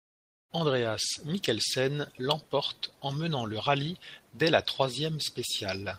Andreas Mikkelsen l’emporte en menant le rallye dès la troisième spéciale.